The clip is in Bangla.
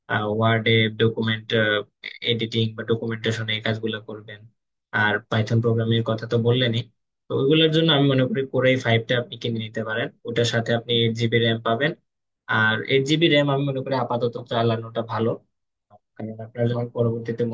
ওয়ার্ডে ডকুমেন্ট এডিটিং বা ডকুমেন্টেশন এই কাজগুলো করবেন আর পাইথন প্রোগ্রামিং এর কথা তো বললেনই তো ওইগুলোর জন্য আমি মনে করি কোরাই ফাইভটা আপনি কিনে নিতে পারেন ওটার সাথে আপনি এইট জিবি র্যাম পাবেন আর এইট জিবি র্যাম আমি মনে করি আপাতত চালানোটা ভালো কারণ আপনার যখন পরবর্তীতে